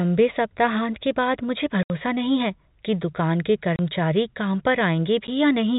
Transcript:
लंबे सप्ताहांत के बाद मुझे भरोसा नहीं है कि दुकान के कर्मचारी काम पर आएंगे भी या नहीं।